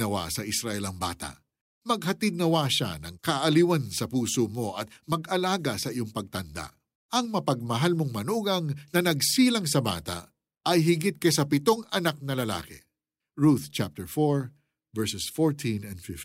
nawa sa Israel ang bata. Maghatid nawa siya ng kaaliwan sa puso mo at mag-alaga sa iyong pagtanda. Ang mapagmahal mong manugang na nagsilang sa bata ay higit kaysa pitong anak na lalaki. Ruth chapter 4 verses 14 and